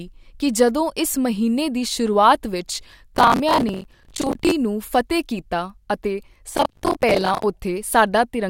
ਕਿ ਜਦੋਂ ਇਸ ਮਹੀਨੇ ਦੀ ਸ਼ੁਰੂਆਤ ਵਿੱਚ ਕਾਮਿਆ ਨੇ ਚੋਟੀ ਨੂੰ ਫ਼ਤਿਹ ਕੀਤਾ ਅਤੇ ਸਭ ਤੋਂ ਪਹਿਲਾਂ ਉੱਥੇ ਸਾਡਾ